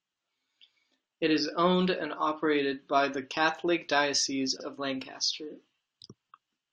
It is owned and operated by the Catholic Diocese of Lancaster.